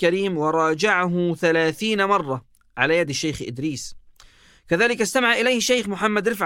الكريم وراجعه ثلاثين مرة على يد الشيخ إدريس كذلك استمع إليه الشيخ محمد